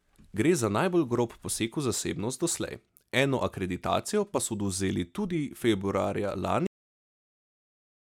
Gre za najbolj grob poseg v zasebnost doslej, eno akreditacijo pa so odvzeli tudi februarja lani,